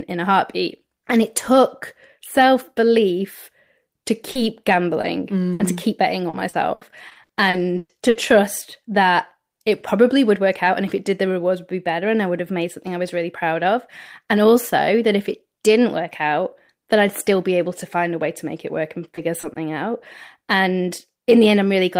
in a heartbeat. And it took self belief to keep gambling mm. and to mm. keep betting on myself and to trust that it probably would work out. And if it did, the rewards would be better and I would have made something I was really proud of. And also that if it didn't work out, that I'd still be able to find a way to make it work and figure something out. And in the end, I'm really